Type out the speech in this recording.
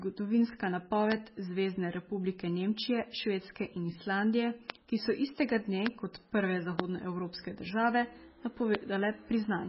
zgodovinska napoved Zvezne republike Nemčije, Švedske in Islandije, ki so istega dne, kot prve zahodnoevropske države, napovedale priznanje.